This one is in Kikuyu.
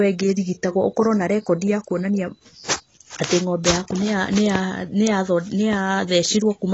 ĩngĩ ĩrigitagwo ũkorwo na rekondi ya kuonania atĩ, ng'ombe yaku nĩ ya thecirwo kumana